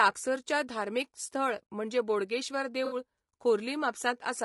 लागसरच्या धार्मीक स्थळ म्हणजें बोडगेश्वर देवूळ, खोर्ली म्हापसांत आसा